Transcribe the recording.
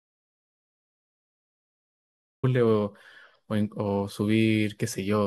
puzzles o, o, en- o subir, qué sé yo,